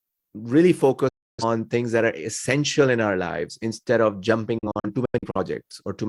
really focus on things that are essential in our lives instead of jumping on too many projects or too